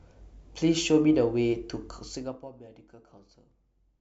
Please Show Me The Way to Singapore Medical Council